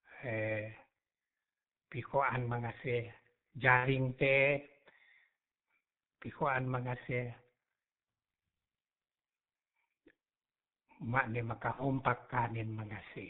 pihoa'an mangase jaring te'e pi hoaan mangase mane maka ompaka nen mangase